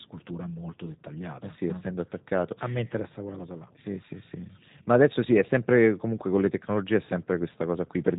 scultura molto dettagliata. Eh sì, no? essendo attaccato. A me interessa quella cosa là. Sì, sì, sì. Ma adesso sì, è sempre comunque con le tecnologie è sempre questa cosa qui, per